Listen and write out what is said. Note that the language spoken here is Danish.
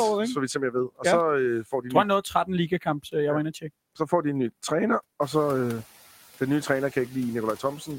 efteråret, ikke? så vidt som jeg ved. Og ja. så øh, får de... tror, han nåede 13 ligakamp, så øh, jeg ja. var inde og tjekke. Så får de en ny træner, og så... Øh, den nye træner kan ikke lide Nikolaj Thomsen,